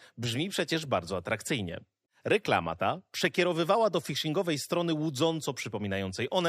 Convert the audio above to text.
brzmi przecież bardzo atrakcyjnie. Reklama ta przekierowywała do phishingowej strony łudząco przypominającej Onet,